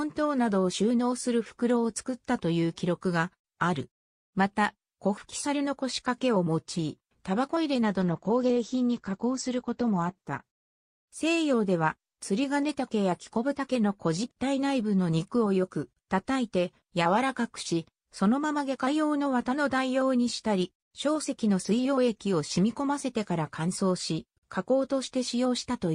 刀などを収納する袋を作ったという記録がある。また、古吹き猿の腰掛けを用い、タバコ入れなどの工芸品に加工することもあった。西洋では、釣り金竹や木こぶ竹の小実体内部の肉をよく叩いて柔らかくし、そのまま下界用の綿の代用にしたり、小石の水溶液を染み込ませてから乾燥し、加工として使用したと